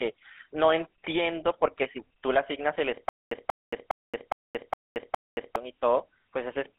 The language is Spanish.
no entiendo porque si tú le asignas el espacio y todo, pues ese es-